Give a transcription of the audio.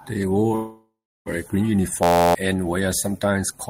They wore a green uniform, and were sometimes called